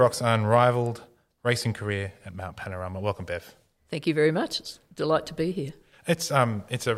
Brock's unrivaled racing career at Mount Panorama. Welcome, Bev. Thank you very much. It's a delight to be here. It's um, it's a